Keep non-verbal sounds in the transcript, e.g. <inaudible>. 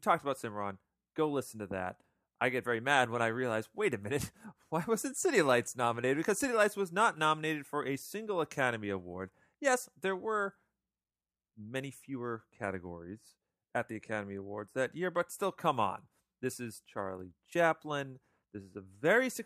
talked about Cimarron. Go listen to that. I get very mad when I realize, wait a minute, <laughs> why wasn't City Lights nominated? Because City Lights was not nominated for a single Academy Award. Yes, there were many fewer categories at the Academy Awards that year, but still, come on. This is Charlie Chaplin. This is a very